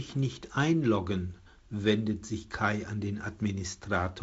mich nicht einloggen, wendet sich Kai an den Administrator.